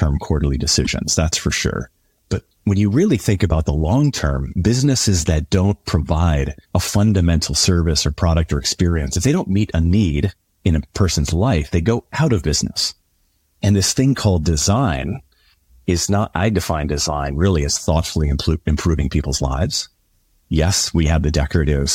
term quarterly decisions. That's for sure. But when you really think about the long term, businesses that don't provide a fundamental service or product or experience, if they don't meet a need in a person's life, they go out of business. And this thing called design is not, I define design really as thoughtfully improving people's lives Yes, we have the decorative,